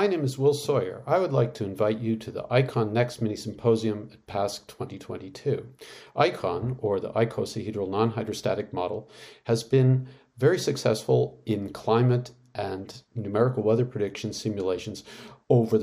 name is Will Sawyer. I would like to invite you to the ICON Next Mini Symposium at PASC 2022. ICON, or the icosahedral non hydrostatic model, has been very successful in climate and numerical weather prediction simulations over the